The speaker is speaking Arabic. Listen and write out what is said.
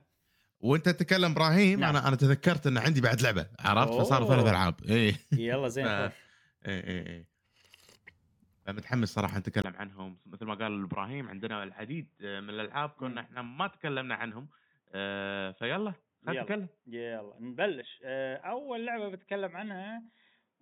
وانت تتكلم ابراهيم نعم. انا انا تذكرت ان عندي بعد لعبه عرفت فصاروا ثلاث العاب اي يلا زين اي اي متحمس صراحه نتكلم عنهم مثل ما قال ابراهيم عندنا العديد آه، من الالعاب كنا احنا ما تكلمنا عنهم آه، فيلا خلينا نتكلم يلا نبلش آه، اول لعبه بتكلم عنها